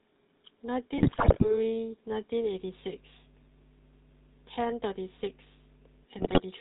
nineteen February nineteen eighty six ten thirty six and thirty